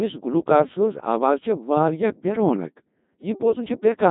أمِس گلوکار سٕنٛز آواز چھےٚ واریاہ بےٚ رونق۔ یِہ بوزن چھ بےٚ